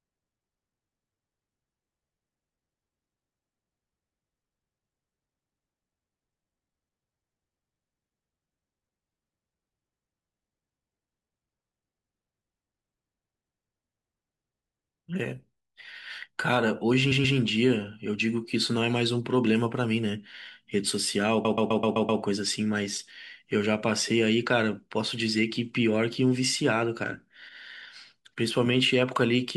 É. Cara, hoje em dia eu digo que isso não é mais um problema pra mim, né? Rede social, coisa assim, mas eu já passei aí, cara, posso dizer que pior que um viciado, cara. Principalmente época ali que